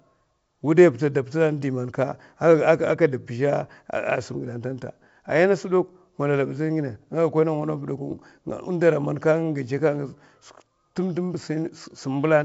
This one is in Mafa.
angasa ba. ko nawa ba sam mbèla